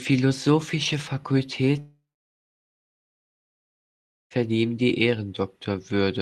Philosophische Fakultät verlieh ihm die Ehrendoktorwürde.